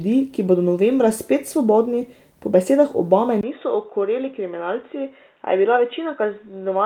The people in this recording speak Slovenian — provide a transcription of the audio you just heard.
ljudi, ki bodo novembra spet svobodni, po besedah Obame niso okoreli kriminalci, a je bila večina kaznovana